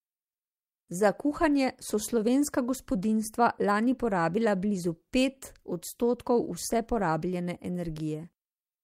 Za kuhanje so slovenska gospodinjstva lani porabila blizu pet odstotkov vse porabljene energije.